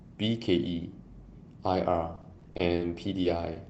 B K E I R and P D I